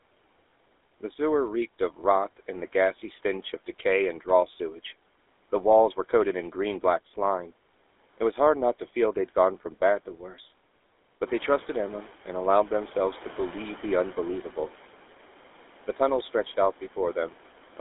The sewer reeked of rot and the gassy stench of decay and raw sewage. The walls were coated in green black slime. It was hard not to feel they'd gone from bad to worse. But they trusted Emma and allowed themselves to believe the unbelievable. The tunnel stretched out before them,